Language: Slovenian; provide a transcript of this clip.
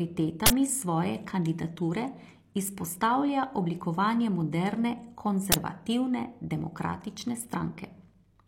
prioritetami svoje kandidature izpostavlja oblikovanje moderne konservativne demokratične stranke.